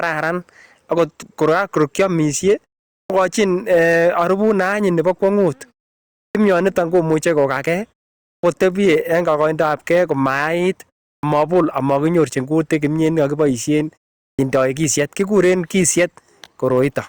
nekararan okot kora kor kiomishe kikojin eeh oribut neanyin nebo kwongut, kimnyoniton komuche kokakee akotebye en koindabkee komayait amabol amakinyorchin kimnyeet nekikoboishen kindoi kisiet, kikuren kisiet koroiton.